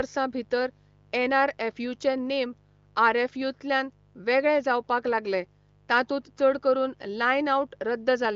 वर्सां भितर एनआरएफयूचे नेम आरएफयूंतल्यान वेगळे जावपाक लागले, तातूंत चड करून लायन आउट रद्द